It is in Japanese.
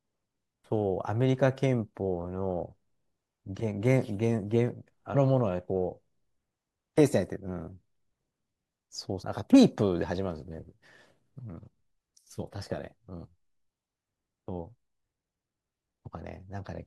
そう、アメリカ憲法の原、原、原、原、あのものがこう、訂正されてる。うん。そうう。なんか、ピープで始まるんですよね。うん。そう、確かね。うん。そう。とかね、なんかね、